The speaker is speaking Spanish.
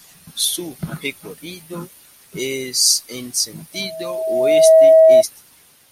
Su recorrido es en sentido oeste-este.